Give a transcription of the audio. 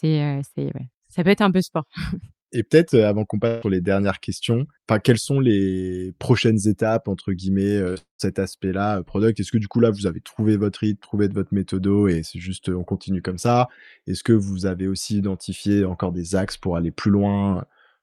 c'est, c'est ça peut être un peu sport. Et peut-être euh, avant qu'on passe sur les dernières questions, enfin quelles sont les prochaines étapes entre guillemets euh, cet aspect-là euh, product Est-ce que du coup là vous avez trouvé votre rythme, trouvé votre méthodo et c'est juste euh, on continue comme ça Est-ce que vous avez aussi identifié encore des axes pour aller plus loin